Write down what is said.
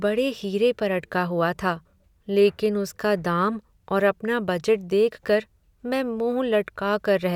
बड़े हीरे पर अटका हुआ था लेकिन उसका दाम और अपना बजट देखकर मैं मुँह लटका कर रह